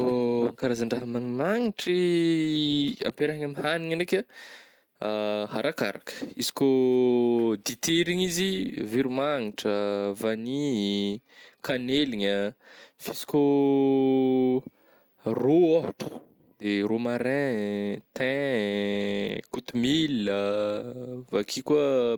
karazan-draha magnimagnitry ampiarahigny am'hanigna ndraika arakaraka izy kô dite regny izy veromagnitra, vany, kaneligna f'izy kô rô ôhatra de romarin, thym, kotomila avake koa